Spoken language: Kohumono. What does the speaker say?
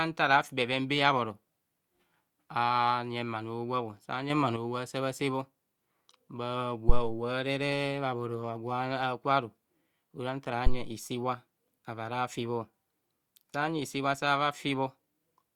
ntara fi bhe venbe abhoro a'ayen bhano owab sayen bhano howab sabhasebho bhawahowa brere bhabhoro bhawabakwoara ora ntara anyeng ise iwa avara bha fibho sayen ise iwa sava afibho